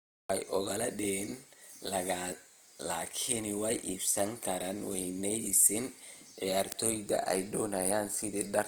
Way ogolaadeen laakiin way iibsan kari waayeen ciyaartoygii ay doonayeen, sidaa